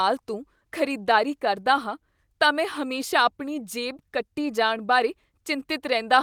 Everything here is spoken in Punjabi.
ਮਾਲ ਤੋਂ ਖ਼ਰੀਦਦਾਰੀ ਕਰਦਾ ਹਾਂ ਤਾਂ ਮੈਂ ਹਮੇਸ਼ਾ ਆਪਣੀ ਜੇਬ ਕੱਟੀ ਜਾਣ ਬਾਰੇ ਚਿੰਤਤ ਰਹਿੰਦਾ